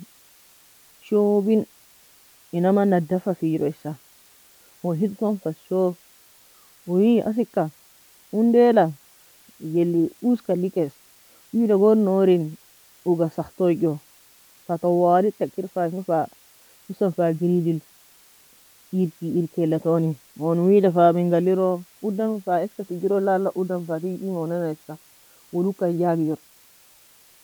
shobin in amana dafafijro esa, own hido ton fasho? Uui aseka undaela jeli uska alikeso, wida gon noren uga sakhtojo, fa twali takir fa sho fa husan fa geridil Irki irkielatoni, own wida fa minga alliro? Udan fa eska teagiro? La la udan fa tigjimonana issa, uu loka jagjiro.